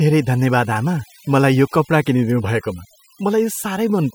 धेरै धन्यवाद, आमा! मलाई यो कपडा किनिदिनु भएकोमा, मलाई यो साह्रै मनपऱ्यो।